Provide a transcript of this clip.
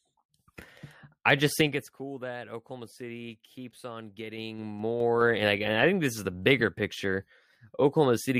I just think it's cool that Oklahoma City keeps on getting more, and I, and I think this is the bigger picture. Oklahoma City